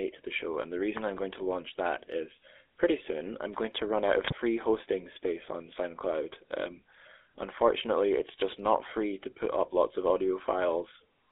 to the show. And the reason I'm going to launch that is pretty soon I'm going to run out of free hosting space on SoundCloud. Um, unfortunately, it's just not free to put up lots of audio files